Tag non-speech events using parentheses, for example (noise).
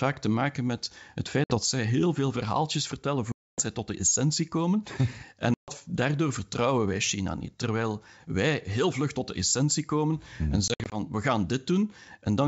vaak te maken met het feit dat zij heel veel verhaaltjes vertellen zij tot de essentie komen. (laughs) en dat, daardoor vertrouwen wij China niet. Terwijl wij heel vlug tot de essentie komen hmm. en zeggen van we gaan dit doen en dan